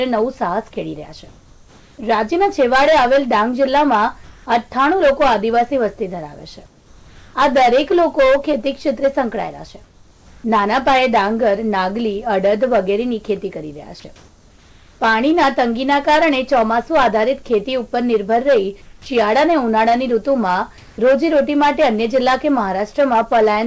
નવું સાહસ ખેડી રહ્યા છે રાજ્યના છેવાડે આવેલ ડાંગ જિલ્લામાં અઠ્ઠાણું લોકો આદિવાસી વસ્તી ધરાવે છે આ દરેક લોકો ખેતી ક્ષેત્રે સંકળાયેલા છે નાના પાયે ડાંગર નાગલી અડદ વગેરેની ખેતી કરી રહ્યા છે પાણીના તંગીના કારણે ચોમાસુ આધારિત ખેતી ઉપર નિર્ભર રહી શિયાળા અને ઉનાળાની ઋતુમાં રોજીરોટી માટે અન્ય જિલ્લા કે મહારાષ્ટ્રમાં પલાયન